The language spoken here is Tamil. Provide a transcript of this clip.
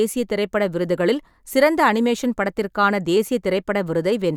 தேசிய திரைப்பட விருதுகளில், சிறந்த அனிமேஷன் படத்திற்கான தேசிய திரைப்பட விருதை